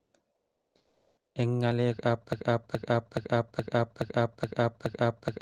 Eng ngalek ab